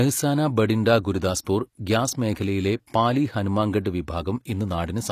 Mehsana Bathinda Gurdaspur gas മേഖലയിലെ പാലി ഹനുമാൻഗഢ് വിഭാഗം ഇന്ന് നാടിനു